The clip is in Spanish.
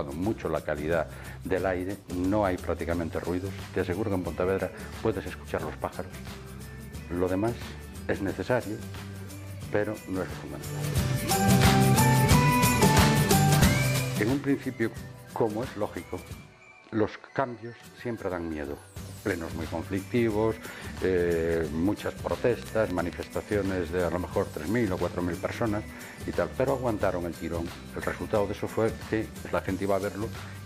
mucho la calidad del aire, no hay prácticamente ruidos. Te aseguro que en Pontevedra puedes escuchar los pájaros. Lo demás es necesario, pero no es fundamental. En un principio, como es lógico, los cambios siempre dan miedo. Plenos muy conflictivos, eh, muchas protestas, manifestaciones de a lo mejor 3.000 o 4.000 personas y tal, pero aguantaron el tirón. El resultado de eso fue que la gente iba a verlo